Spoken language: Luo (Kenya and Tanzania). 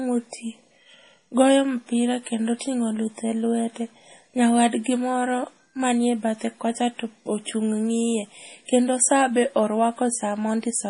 moti goyo mpira kendo oting'o luth e lwete, nyawadgi moro manie bathe kocha to ochung' ng'iye, kendo sa be oruako sa mondisore